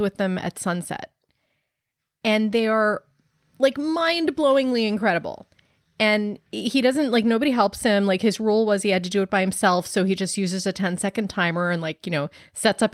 with them at sunset. And they are like mind blowingly incredible. And he doesn't like nobody helps him. Like his rule was he had to do it by himself. So he just uses a 10 second timer and like, you know, sets up